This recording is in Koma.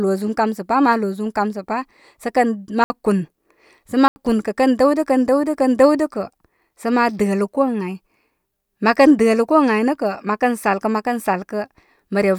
lō zum kam sə pa, ma lo zum kam sə pa sə kə, ma kun sə ma kunkə', kən dəwdə kən dəwdə, kən dəwdə kə' sə ma dələ koo ən ai mə kən dələ koo ən ai nə' kə', mə kən salk, mə kən salktə, mə ro